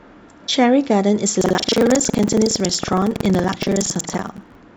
Cherry Garden is a luxurious Cantonese restaurant in a luxurious hotel